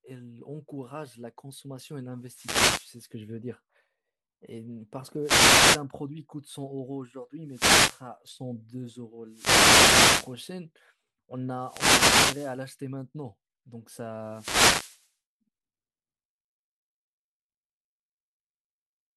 elle encourage la consommation et l'investissement, tu sais ce que je veux dire. Et parce que si, si un produit coûte 100 euros aujourd'hui, mais coûtera 102 euros l- l'année prochaine, on a, on a intérêt à l'acheter maintenant. Donc ça,